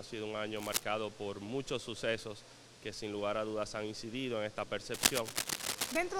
ha sido un año marcado por muchos sucesos que sin lugar a dudas han incidido en esta percepción. Dentro